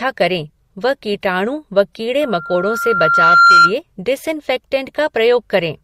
करें व कीटाणु व कीड़े मकोड़ों से बचाव के लिए डिसइनफ़ेक्टेंट का प्रयोग करें।